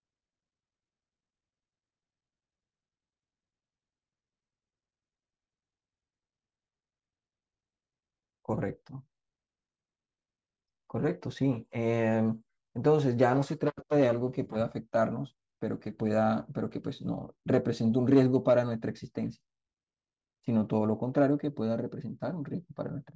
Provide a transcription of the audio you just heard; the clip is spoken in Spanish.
Correcto, correcto, sí. Eh, entonces ya no se trata de algo que pueda afectarnos, pero que pueda, pero que pues no representa un riesgo para nuestra existencia. sino todo lo contrario que pueda representar un riesgo para nuestra